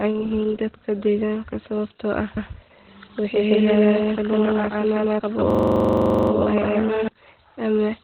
yihiin dadka deegaanka sababtoo ah waxay helayaan kalluun caafimaad qaba oo ay cunaan ama